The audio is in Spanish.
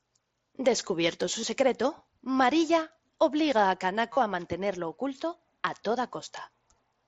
Descubierto su secreto, Mariya obliga a Kanako a mantenerlo oculto a toda costa.